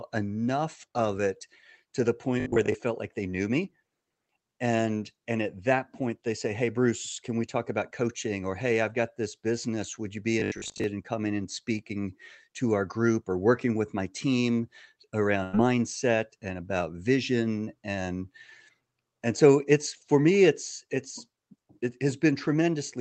enough of it to the point where they felt like they knew me and and at that point they say hey bruce can we talk about coaching or hey i've got this business would you be interested in coming and speaking to our group or working with my team around mindset and about vision and and so it's for me it's it's it has been tremendously